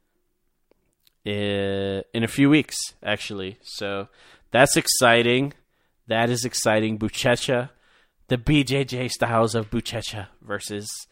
in a few weeks, actually. So that's exciting. That is exciting. Buchecha, the BJJ styles of Buchecha versus